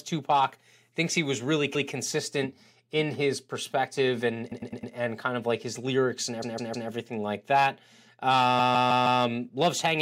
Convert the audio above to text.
Tupac, thinks he was really consistent in his perspective and and kind of like his lyrics and everything like that. Um, loves hanging